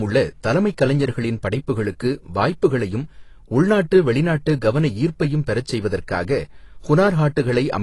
உள்ள தலைமைக் கலைஞர்களின் படைப்புகளுக்கு வாய்ப்புக்களையும், உள்நாட்டு, வெளிநாட்டு கவன ஈர்ப்பையும் பெறச் செய்வதற்காக ஹுனார்ஹாட்டுகளை